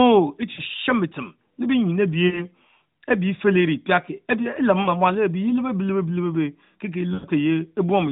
ohh ohh echie shen bitscheme lebiennyim ebich efelle enie piake ebich elemo bemual abichh lebe-beh-leh-beh-bek kikie rebkierie ebuong